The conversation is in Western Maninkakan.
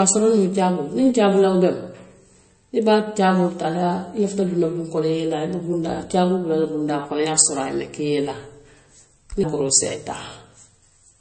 a soroŋ nuŋ caaboo la niŋ caabi lewube loŋ, i be a caaboo taa la i lafita duŋ na buŋo kono, i ye i laa i ye bundaa i ye caaboo bula bundaa la i ye soroŋ a ye naki i ye i laa, i ye a koroose a ye taa.